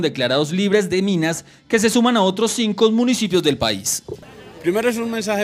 declarados libres de minas, que se suman a otros cinco municipios del país. Primero es un mensaje